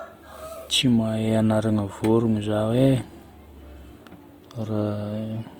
Tsy mahay agnarana vorogno zaho e.